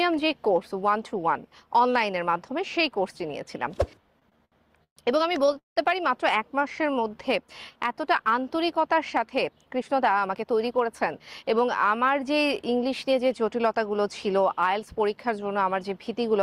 যে course one two one অনলাইনের মাধ্যমে সেই কোর্সটি নিয়েছিলাম এবং আমি বলতে পারি মাত্র এক মাসের মধ্যে এতটা আন্তরিকতার সাথে কৃষ্ণদা আমাকে তৈরি করেছেন এবং আমার যে ইংলিশ নিয়ে যে জটিলতাগুলো ছিল আয়েলস পরীক্ষার জন্য আমার যে ভীতিগুলো